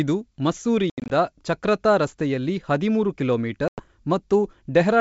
ಇದು ಮಸ್ಸೂರಿಯಿಂದ ಚಕ್ರಾತಾ ರಸ್ತೆಯಲ್ಲಿ ಹದಿಮೂರು ಕಿಲೋಮೀಟರ್ ಮತ್ತು